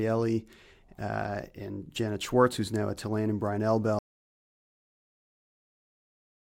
Ariely uh, and Janet Schwartz, who's now at Tulane, and Brian Elbel,